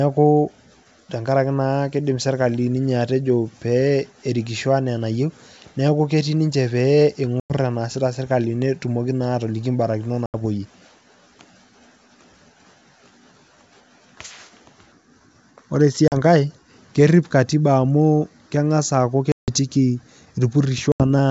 tengaraki naa keidim sirikali atejo ninye pee erikisho enaa enayeu naaklu ketii ninche pee eing'orr eneasita serikali peetumoki naa aatoloki imbarakinot naapoiye. ore sii enkae kerip[cs[ katiba amuu kengas aaku kemitiki irpursho enaa